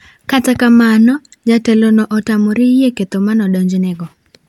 Kata kamano jatelono otamore yie ketho modonjnegono.